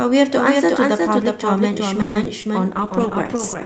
but we've to answer to the public to our management on our progress